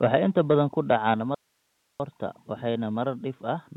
Waxay inta badan ku dhacaan qoorta waxayna marar dhif ah